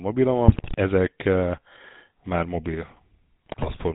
mobilomon. Ezek eh, már mobil platformokra